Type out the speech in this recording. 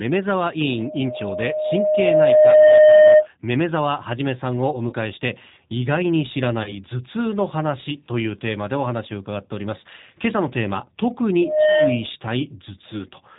めめざわ委員院長で神経内科内科医のめめざわはじめさんをお迎えして意外に知らな頭痛の話というテーマでお話を伺っております今朝のテーマ特に注意したい頭痛と